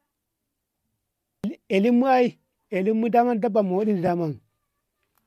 elinma dabamu wadi daman